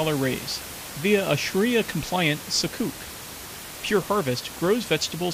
raise via a Sharia compliant sukuk. Pure Harvest grows vegetables